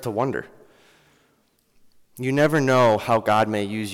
to wonder. You never know how God may use